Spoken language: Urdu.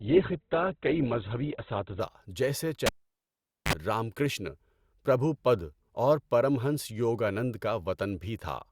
یہ خطہ کئی مذہبی اساتذہ، جیسے رام کرشن، پربھوپد اور پرمہنس یوگانند کا وطن بھی تھا۔